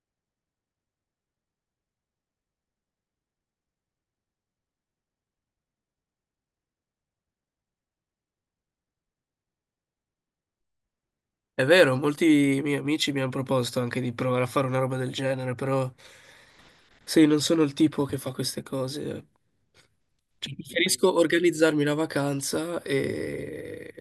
È vero, molti miei amici mi hanno proposto anche di provare a fare una roba del genere, però sì, non sono il tipo che fa queste cose. Cioè, preferisco organizzarmi una vacanza e